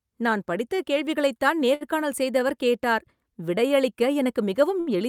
நா படித்த கேள்விகளைத் தான் நேர்காணல் செய்தவர் கேட்டார் விடை அளிக்க எனக்கு மிகவும்